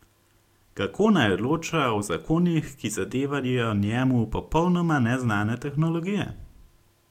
Kako naj odloča o zakonih, ki zadevajo njemu popolnoma neznane tehnologije?